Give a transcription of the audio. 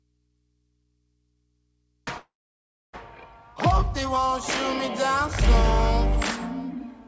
Hope they won't shoot me down soon.